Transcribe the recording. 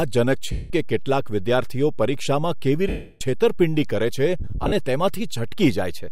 આઘાતજનક છે કે કેટલાક વિદ્યાર્થીઓ પરીક્ષામાં કેવી છેતરપિંડી કરે છે અને તેમાંથી છટકી જાય છે.